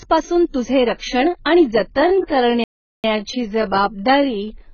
आजपासून तुझे रक्षण आणि जतन करण्याची जबाबदारी